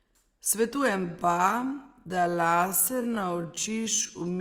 Svetujem pa, da lase naučiš